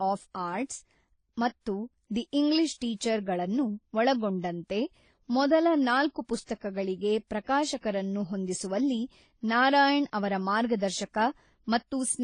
of arts ಮತ್ತು the English teacher ಗಳನ್ನು ಒಳಗೊಂಡಂತೆ ಮೊದಲ ನಾಲ್ಕು ಪುಸ್ತಕಗಳಿಗೆ ಪ್ರಕಾಶಕರನ್ನು ಹೊಂದಿಸುವಲ್ಲಿ ನಾರಾಯಣ್ ಅವರ ಮಾರ್ಗದರ್ಶಕ ಮತ್ತು